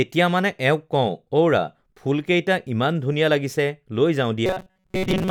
তেতিয়া মানে এওঁক কওঁ, অওৰা ফুলকেইটা ইমান ধুনীয়া লাগিছে লৈ যাওঁ দিয়া এদিন